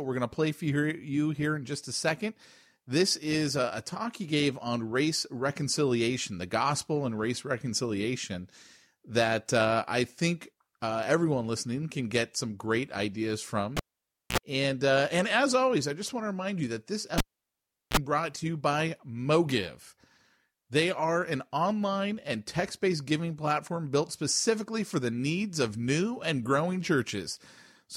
we're going to play for you here in just a second. This is a, a talk he gave on race reconciliation, the gospel and race reconciliation, that uh, I think uh, everyone listening can get some great ideas from. And uh, and as always, I just want to remind you that this being brought to you by MoGive. They are an online and text based giving platform built specifically for the needs of new and growing churches. So